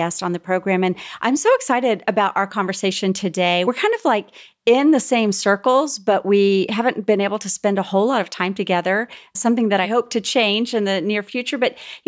guest on the program. And I'm so excited about our conversation today. We're kind of like in the same circles, but we haven't been able to spend a whole lot of time together, something that I hope to change in the near future. But, you